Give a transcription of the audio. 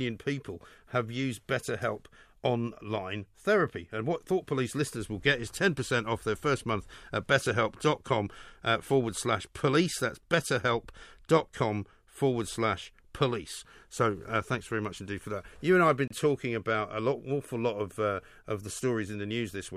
people have used BetterHelp online therapy. And what Thought Police listeners will get is 10% off their first month at betterhelp.com uh, forward slash police. That's betterhelp.com forward slash police. So uh, thanks very much indeed for that. You and I have been talking about a lot, awful lot of uh, of the stories in the news this